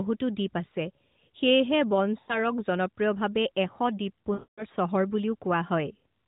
বহুতো দ্বীপ আছে, সেয়েহে বনস্বাৰক জনপ্ৰিয়ভাৱে এশ দ্বীপপুঞ্জৰ চহৰ বুলিও কোৱা হয়।